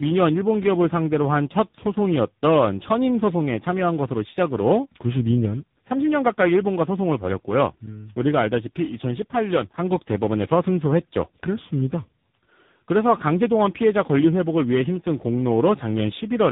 1992년 일본 기업을 상대로 한 첫 소송이었던 천인 소송에 참여한 것으로 시작으로 92년 30년 가까이 일본과 소송을 벌였고요. 음. 우리가 알다시피 2018년 한국 대법원에서 승소했죠. 그렇습니다. 그래서 강제동원 피해자 권리 회복을 위해 힘쓴 공로로 작년 11월에